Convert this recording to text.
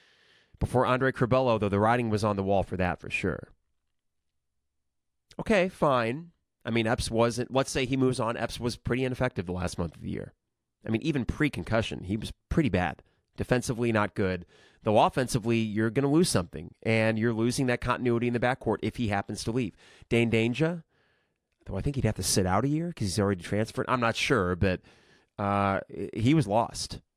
Before Andre Curbelo, though, the writing was on the wall for that for sure. Okay, fine. I mean, Epps wasn't, let's say he moves on. Epps was pretty ineffective the last month of the year. I mean, even pre concussion, he was pretty bad. Defensively, not good. Though offensively, you're going to lose something, and you're losing that continuity in the backcourt if he happens to leave. Dain Dainja, though I think he'd have to sit out a year because he's already transferred. I'm not sure, but uh, he was lost.